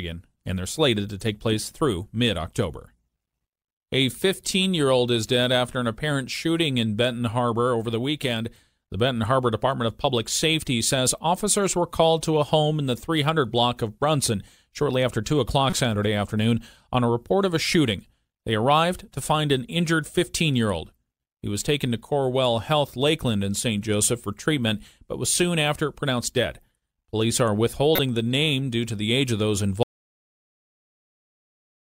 Michigan and they're slated to take place through mid October. A 15 year old is dead after an apparent shooting in Benton Harbor over the weekend. The Benton Harbor Department of Public Safety says officers were called to a home in the 300 block of Brunson shortly after 2 o'clock Saturday afternoon on a report of a shooting. They arrived to find an injured 15 year old. He was taken to Corewell Health Lakeland in St. Joseph for treatment, but was soon after pronounced dead. Police are withholding the name due to the age of those involved.